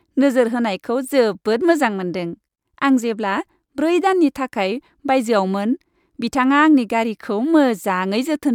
नोजोर होनायखौ जोबोद मोजां मोन्दों! आं जेब्ला ब्रै दाननि थाखाय बायजोआवमोन बिथाङा आंनि गारिखौ मोजाङै जोथोन